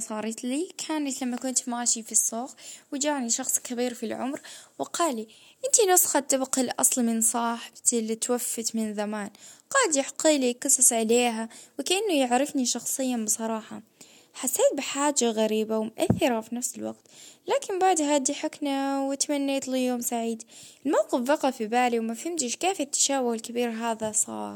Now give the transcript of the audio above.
صارت لي مرة اللي ج وصلتني رسالة من شخص غريب اه يقول إنه يعرفني من الحلم، حسيت بالقشعريرة وجتها.